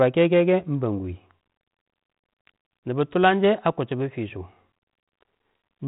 bə kɛkɛkɛ, ɪng bənkwɪ, nɪbɔ tʊləngshɪ ə kʊcchʊbʊ fɪsʊ,